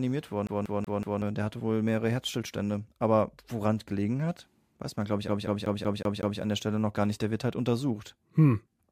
reanimiert worden äh, der hatte wohl mehrere Herzstillstände. Aber woran es gelegen hat, weiß man, glaube ich, an der Stelle noch gar nicht. Der wird halt untersucht. Hm.